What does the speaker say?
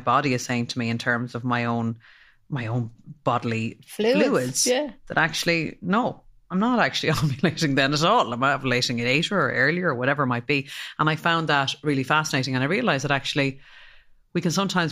body is saying to me in terms of my own my own bodily fluids, fluids yeah. that actually no i'm not actually ovulating then at all i'm ovulating at eight or earlier or whatever it might be and i found that really fascinating and i realized that actually we can sometimes